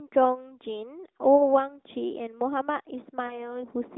Chong Jin Owyang Chi and Mohamed Ismail